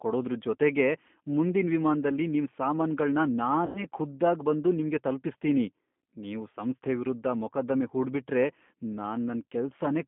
ಕೊಡೋದ್ರ್ ಜೊತೆಗೆ ಮುಂದಿನ್ ವಿಮಾನ್ದಲ್ಲಿ ನಿಮ್ ಸಾಮಾನ್ಗಳ್ನ ನಾನೇ ಖುದ್ದಾಗ್ ಬಂದು ನಿಮ್ಗೆ ತಲ್ಪಿಸ್ತೀನಿ. ನೀವು ಸಂಸ್ಥೆ ವಿರುದ್ಧ ಮೊಕದ್ದಮೆ ಹೂಡ್ಬಿಟ್ರೆ, ನಾನ್ ನನ್ ಕೆಲ್ಸನೇ